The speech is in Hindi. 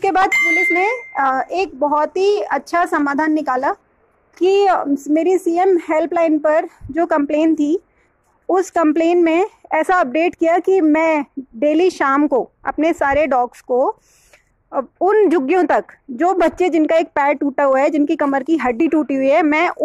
बाद पुलिस ने एक बहुत ही अच्छा समाधान निकाला कि मेरी सीएम हेल्पलाइन पर जो कंप्लेन थी उस कंप्लेन में ऐसा अपडेट किया कि मैं डेली शाम को अपने सारे डॉग्स को उन झुग्गियों तक जो बच्चे जिनका एक पैर टूटा हुआ है जिनकी कमर की हड्डी टूटी हुई है मैं